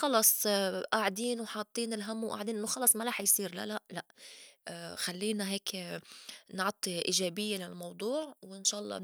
خلص قاعدين وحاطّين الهم وقاعدين إنّو خلص ما لح يصير لا لأ لأ خلّينا هيكي نعطي إيجابيّة للموضوع وإن شا الله